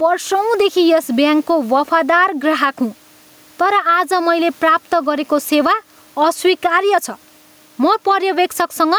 वर्षौँदेखि यस ब्याङ्कको वफादार ग्राहक हुँ, तर आज मैले प्राप्त गरेको सेवा अस्वीकार्य छ। म पर्यवेक्षकसँग